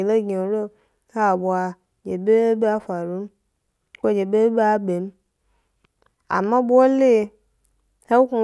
lo gni lo lo l bebe a faru ko dye bedo a be m, ama bole he knu